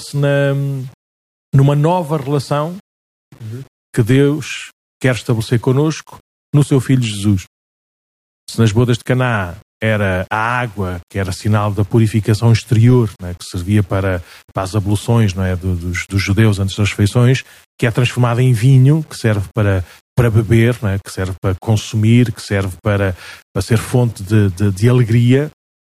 numa nova relação uhum. que Deus quer estabelecer conosco no seu Filho Jesus. Se nas bodas de Caná era a água, que era sinal da purificação exterior, né, que servia para, para as abluções não é, dos, dos, judeus antes das refeições, que é transformada em vinho, que serve para, para beber, é? que serve para consumir, que serve para, para ser fonte de, de, de alegria